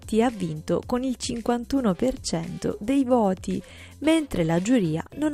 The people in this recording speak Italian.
Mattia ha vinto con il 51% dei voti, mentre la giuria non